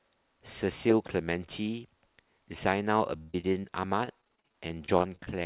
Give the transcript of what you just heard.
Cecil Clementi Zainal Abidin Ahmad and John